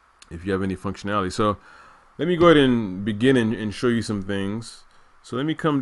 if you have any functionality. So let me go ahead and begin and, and show you some things. So let me come